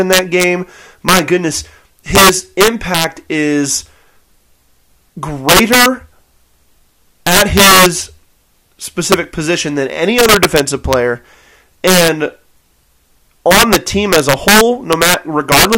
in that game. My goodness, his impact is greater at his specific position than any other defensive player, and on the team as a whole, no matter regardless